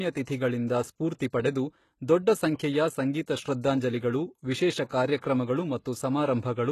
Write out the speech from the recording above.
ಪುಣ್ಯತಿಥಿಗಳಿಂದ ಸ್ಫೂರ್ತಿ ಪಡೆದು ದೊಡ್ಡ ಸಂಖ್ಯೆಯ ಸಂಗೀತ ಶ್ರದ್ಧಾಂಜಲಿಗಳು, ವಿಶೇಷ ಕಾರ್ಯಕ್ರಮಗಳು ಮತ್ತು ಸಮಾರಂಭಗಳು